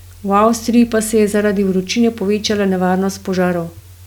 V Avstriji pa se je zaradi vročine povečala nevarnost požarov.